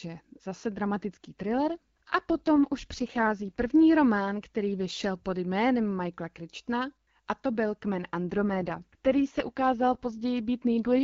zase dramatický thriller. A potom už přichází první román, který vyšel pod jménem Michaela Kričtna, a to byl Kmen Andromeda, který se ukázal později být